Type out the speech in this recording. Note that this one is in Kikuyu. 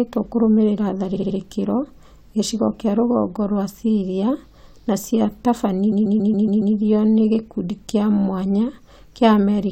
kũrũmĩrĩra tharĩkĩra g ĩcigo kĩa rũgongo rwa Syria na ciatabanirio nĩ gĩkundi kĩa mwanya kĩa Amerika